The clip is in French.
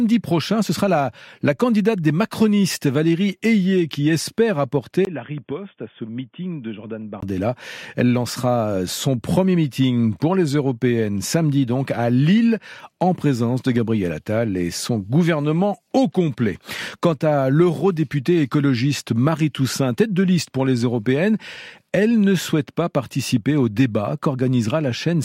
prochain, ce sera la, candidate des macronistes, Valérie Ayé, qui espère apporter la riposte à ce meeting de Jordan Bardella. Elle lancera son premier meeting pour les européennes samedi donc à Lille en présence de Gabriel Attal et son gouvernement au complet. Quant à l'eurodéputée écologiste Marie Toussaint, tête de liste pour les européennes, elle ne souhaite pas participer au débat qu'organisera la chaîne